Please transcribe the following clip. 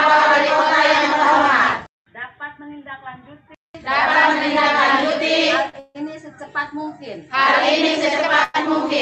Bapak Wali Kota yang terhormat. Dapat menindaklanjuti. Dapat menindaklanjuti. Hal ini secepat mungkin. Hal ini secepat mungkin.